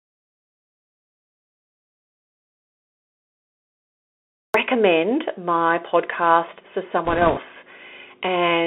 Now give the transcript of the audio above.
recommend my podcast to someone else. And